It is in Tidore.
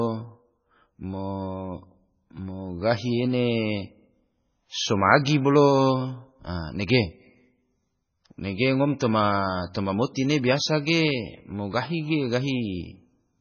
mo gahi ene so magi bolo, a nege, nege ngom toma moti ne biasa ge mo gahi ge gahi